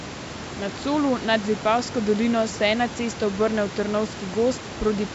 Na Colu nad Vipavsko dolino se ena cesta obrne v Trnovski gozd proti